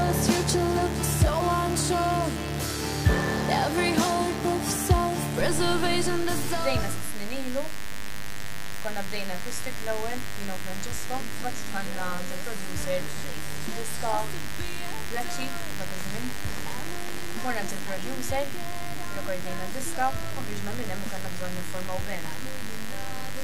Bdejna sa sninilu, konna bdejna akustik l-ewel, jino Francesco, bat tħanna til-producer, diska Black Sheep, dak iż-żmien. Morna til-producer, rekordjena diska, u ħriġna minnem hemm u kellna bżonn niformaw bena